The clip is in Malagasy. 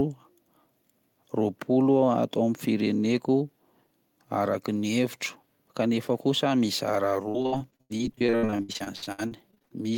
roapolo ato amin'ny fireneko araka ny hevitro kanefa kosa mizara roa ny toerana misy an'izany,